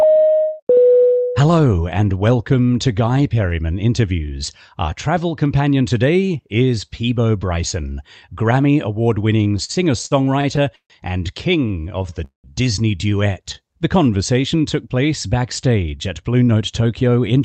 Hello and welcome to Guy Perryman Interviews. Our travel companion today is Peabo Bryson, Grammy award winning singer songwriter and king of the Disney duet. The conversation took place backstage at Blue Note Tokyo in